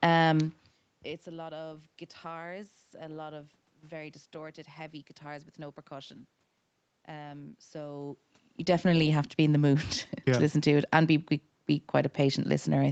um, it's a lot of guitars, a lot of very distorted, heavy guitars with no percussion. Um, so you definitely have to be in the mood to yeah. listen to it and be, be, be quite a patient listener. I